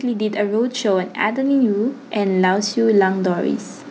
did a roadshow on Adeline Ooi and Lau Siew Lang Doris